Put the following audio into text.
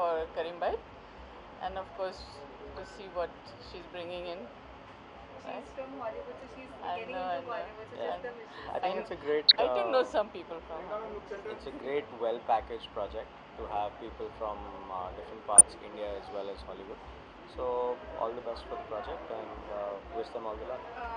for Karim Bhai, and of course, to see what she's bringing in. She's right? from Hollywood, so she's I getting know, into so yeah. the I think I it's a great. Uh, I do know some people from. It's a great, well packaged project to have people from uh, different parts, India as well as Hollywood. So all the best for the project and uh, wish them all the luck. Uh,